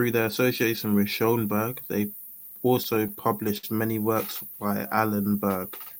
their association with Schoenberg, they also published many works by Alban Berg.